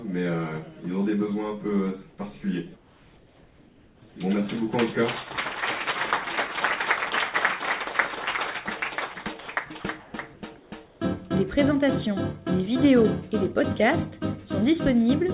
mais euh, ils ont des besoins un peu euh, particuliers. Bon, merci beaucoup en tout cas. Les présentations, les vidéos et les podcasts sont disponibles